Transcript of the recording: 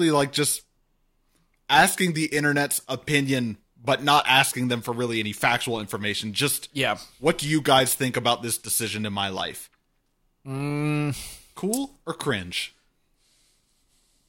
like just asking the internet's opinion, but not asking them for really any factual information. Just, yeah. What do you guys think about this decision in my life? Mm. Cool or cringe?